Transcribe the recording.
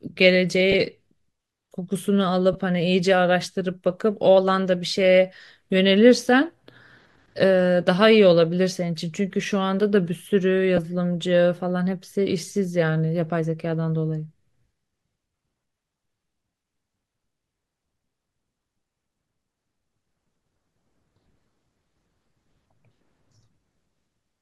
geleceği kokusunu alıp hani iyice araştırıp bakıp o alanda bir şeye yönelirsen e, daha iyi olabilir senin için. Çünkü şu anda da bir sürü yazılımcı falan hepsi işsiz yani yapay zekadan dolayı.